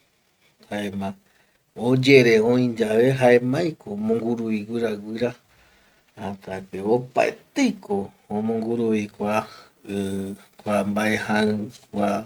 jaema oyere oiyae jaemaiko omonguruvi guiraguira hasta que opaeteiko omonguruvi kua mbae jai